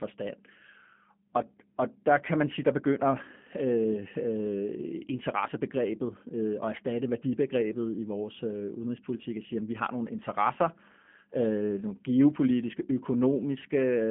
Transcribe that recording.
forstand. Og, og der kan man sige, der begynder øh, øh, interessebegrebet øh, og erstatte værdibegrebet i vores øh, udenrigspolitik at sige, at vi har nogle interesser, øh, nogle geopolitiske, økonomiske,